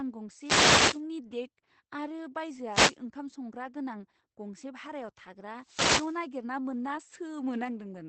आं गंसे उसुंनि डेक आरो बायजोआरि ओंखाम संग्रा गोनां गंसे भारायाव थाग्रा न' नागिरना मोन्ना सोमोनांदोंमोन।